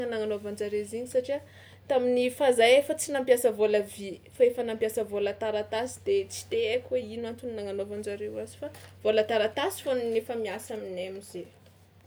nagnanaovan-jare izy igny satria tamin'ny faha zahay fao tsy nampiasa vôla vy fa efa nampiasa vôla taratasy de tsy de haiko hoe ino antony nagnanaovan-jareo fa vôla taratasy fao no efa miasa aminay am'zay.